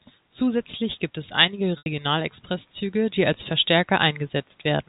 Zusätzlich gibt es einige Regional-Express-Züge, die als Verstärker eingesetzt werden.